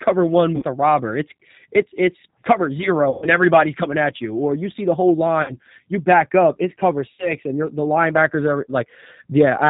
cover one with a robber. It's it's it's cover zero everybody's coming at you. Or you see the whole line, you back up. It's cover six and you're the linebackers are like, yeah. I